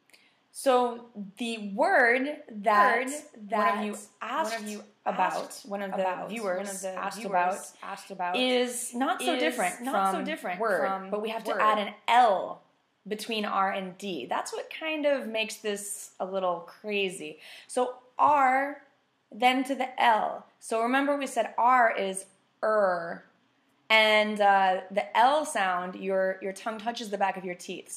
So the word that one of you asked about, one of the viewers asked about, is not so different from Word, but we have to add an L between R and D. That's what kind of makes this a little crazy. So R, then to the L. So remember we said R is er, and uh, the L sound, your, your tongue touches the back of your teeth,